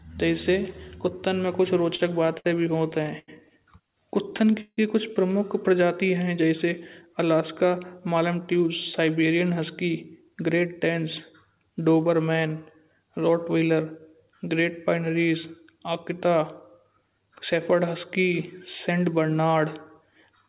जैसे कुत्तन में कुछ रोचक बातें भी होत ह। कुत्तन की कुछ प्रमुख प्रजातिया है। जैसे अलास्का, मालंतुसे, Siberian husky, Great Danes, Doberman, rottweiler, Great Pyrenees, Akita, shepherd husky, Saint Bernard.